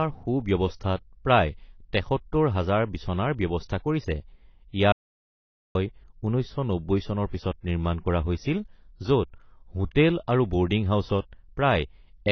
সুব্যৱস্থাত প্ৰায় ৭৩ হাজাৰ বিচনাৰ ব্যৱস্থা কৰিছে, ইয়াৰে ১৯৯০ চনৰ পিছত নিৰ্মাণ কৰা হৈছিল, য’ত হোটেল আৰু বৰ্ডিং হাউচত প্ৰায়